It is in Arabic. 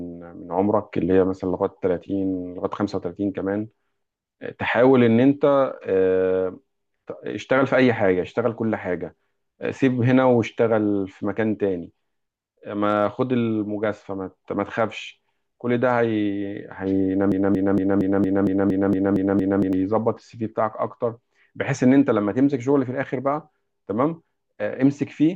من عمرك اللي هي مثلا لغايه 30 لغايه 35 كمان تحاول ان انت آه، اشتغل في اي حاجه اشتغل كل حاجه آه، سيب هنا واشتغل في مكان تاني ما خد المجازفة ما ت- ما تخافش كل ده هي... هينميك وهيظبط السي في بتاعك اكتر بحيث ان انت لما تمسك شغل في الاخر بقى تمام آه، امسك فيه